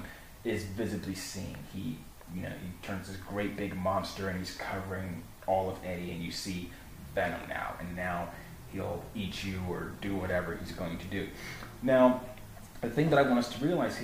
is visibly seen. He, you know, he turns this great big monster, and he's covering all of Eddie, and you see Venom now, and now he'll eat you or do whatever he's going to do. Now, the thing that I want us to realize